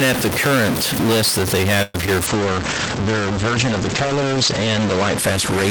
at the current list that they have here for their version of the colors and the light fast